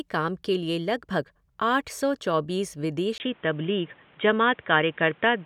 काम के लिए लगभग आठ सौ चौबीस विदेशी तब्लीग़ जमात कार्यकर्ता